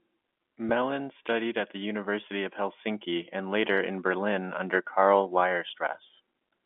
Mellin studied at the University of Helsinki and later in Berlin under Karl Weierstrass.